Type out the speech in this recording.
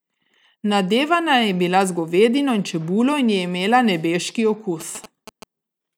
Nadevana je bila z govedino in čebulo in je imela nebeški okus.